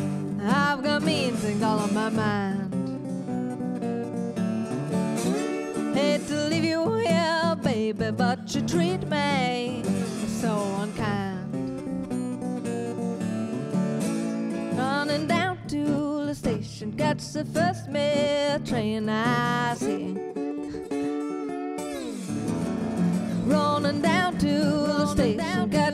I've got mean things all on my mind. Hate to leave you here, baby, but you treat me so unkind. Running down to the station, catch the first mail train I see. station catch